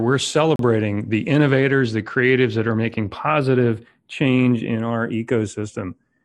we're celebrating the innovators, the creatives that are making positive change in our ecosystem.